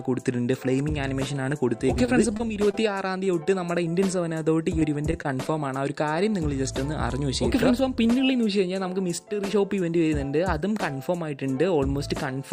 കൊടുത്തിട്ടുണ്ട് ഫ്ലെയിമിങ് ആനിമേഷനാണ് കൊടുത്തത് okay friends അപ്പം ഇരുപത്തി ആറാം തീയതി തൊട്ട് നമ്മുടെ ഇന്ത്യൻ സെവനകത്തോട്ട് ഈ ഒരു ഇവൻ്റ് കൺഫേം ആണ് ആ ഒരു കാര്യം നിങ്ങൾ ജസ്റ്റ് ഒന്ന് അറിഞ്ഞു വിഷയം ഓക്കെ ഫ്രണ്ട്സ് അപ്പം പിന്നുള്ള ന്യൂസ് കഴിഞ്ഞാൽ നമുക്ക് മിസ്റ്ററി ഷോപ്പ് ഇവൻറ്റ് വരുന്നുണ്ട് അതും കൺഫേം ആയിട്ടുണ്ട് ഓൾമോസ്റ്റ് കൺഫേം